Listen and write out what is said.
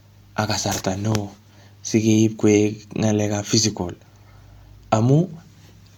ak kasarta neoo sikeip koek ng'alekap physical. Amu,